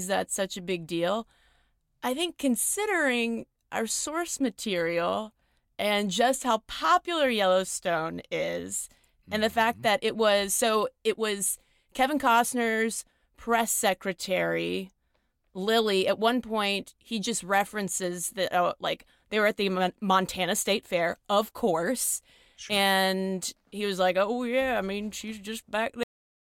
that such a big deal? I think considering our source material and just how popular Yellowstone is, mm-hmm. and the fact mm-hmm. that it was so, it was Kevin Costner's press secretary, Lily. At one point, he just references that, oh, uh, like, they were at the Montana State Fair, of course. Sure. And he was like, "Oh yeah, I mean, she's just back there